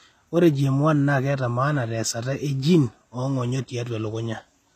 Ore GM1 naa keeta maana teesata e gene oo ng'onyo tiatua elukunya .